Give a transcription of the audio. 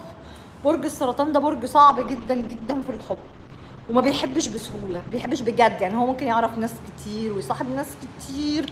برج السرطان ده برج صعب جدا جدا في الحب وما بيحبش بسهوله بيحبش بجد يعني هو ممكن يعرف ناس كتير ويصاحب ناس كتير